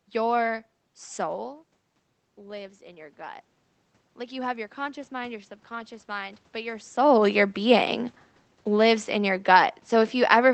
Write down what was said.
your soul lives in your gut. Like you have your conscious mind, your subconscious mind, but your soul, your being, lives in your gut. So if you ever